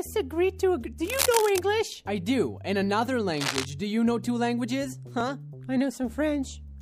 Disagree to agree. Do you know English? I do. And another language. Do you know two languages? Huh? I know some French.